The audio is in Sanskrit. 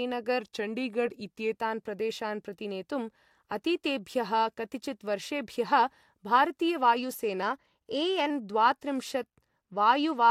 श्रीनगर, चण्डीगढ़ इत्येतान् प्रदेशान् प्रति नेतुम् अतीतेभ्यः कतिचिद्वर्षेभ्यः भारतीय वायु सेना ए.एन् द्वात्रिम्शत् वायु